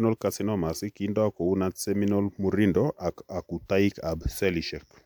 carcinomas kindoo kou nonseminal murindo ak agutaik ab cellisiek